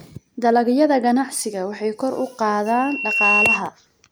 Dalagyada ganacsiga waxay kor u qaadaan dhaqaalaha.